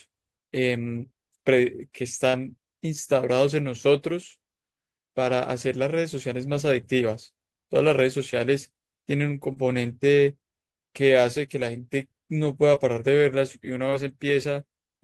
em, pre- que están instaurados en nosotros para hacer las redes sociales más adictivas. Todas las redes sociales tienen un componente que hace que la gente no pueda parar de verlas y una vez empieza